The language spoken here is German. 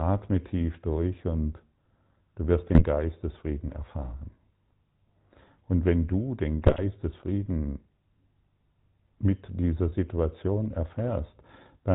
atme tief durch und du wirst den Geist des Frieden erfahren. Und wenn du den Geist des Frieden mit dieser Situation erfährst,